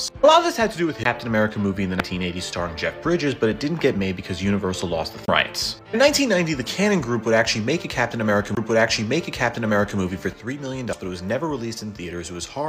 A lot of this had to do with Captain America movie in the 1980s starring Jeff Bridges, but it didn't get made because Universal lost the film rights. In 1990, the Cannon Group would actually make a Captain America movie for $3 million, but it was never released in theaters, it was horrible,